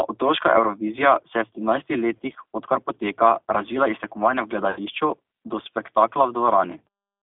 otroška Evrovizija se je v trinajstih letih, od kar poteka, razvila iz tekmovanja v gledališču do spektakla v dvorani.